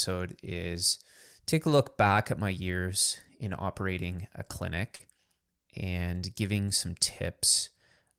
episode is take a look back at my years in operating a clinic and giving some tips